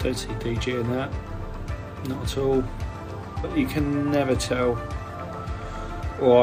DG in that. Not at all. But you can never tell. Or